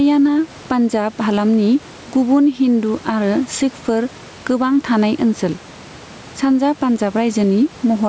हारियाणा, पान्जाब हालामनि गुबुन हिन्दू आरो सिखफोर गोबां थानाय ओनसोल, सानजा पान्जाब रायजोनि महराव